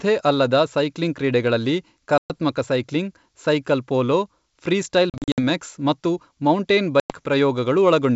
ಅಲ್ಲದ ಸೈಕ್ಲಿಂಗ್ ಕ್ರೀಡೆಗಳಲ್ಲಿ ಕಲಾತ್ಮಕ cycling, cycle polo, freestyle BMX ಮತ್ತು ಮೌಂಟೇನ್ ಬೈಕ್ ಪ್ರಯೋಗಗಳು ಒಳಗೊಂಡಿವೆ.